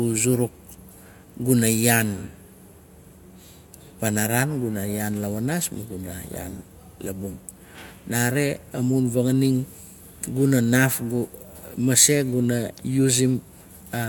zuruk guna yaan panaraan. guna yaan lawaanasma guna yaan labung. Nare amun fanganing guna naat mase guna usim